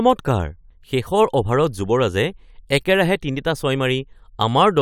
চমৎকাৰ! শেষৰ অভাৰত যুৱৰাজে একেৰাহে তিনিটা ছয় মাৰি আমাৰ